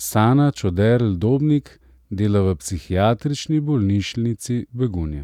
Sana Čoderl Dobnik dela v Psihiatrični bolnišnici Begunje.